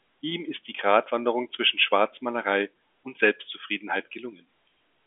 Ihm ist die Gratwanderung zwischen Schwarzmalerei und Selbstzufriedenheit gelungen.